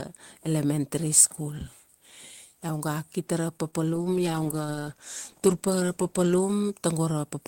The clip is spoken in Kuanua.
elemetary school. Iau ga ki tara papalum iau ga, tur pa ra papalum tago ra